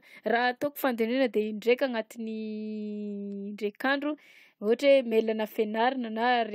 raha ataoko fandinihana de indraika agnatin'ny ndraik'andro, ohatra hoe mail-nà fianarana na